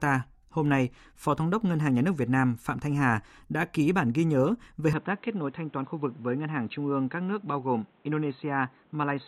Hôm nay, Phó Thống đốc Ngân hàng Nhà nước Việt Nam Phạm Thanh Hà đã ký bản ghi nhớ về hợp tác kết nối thanh toán khu vực với ngân hàng trung ương các nước bao gồm Indonesia, Malaysia,